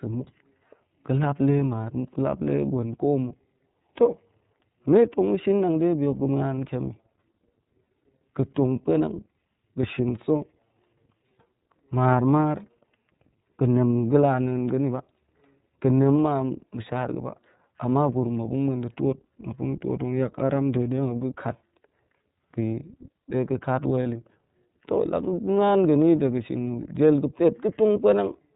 sa̱ muk ga̱ lap le mar muk ga̱ lap le guen ko mma. To me tong ma̱ shin nɗang de bi hok ga̱ muan ntiem i. Ga̱ tong ouanang, gu shirin sugu mar mar, ga̱ nem ga̱ laa na̱en ga̱ nni, muop tong muen da̱ tuot aram de muop ga̱ kat ga̱ i de ga̱ kat wel i, ko la ga muan ga̱ ni ɗe ga̱n shin jel ga̱ pet, ga̱ tong puanai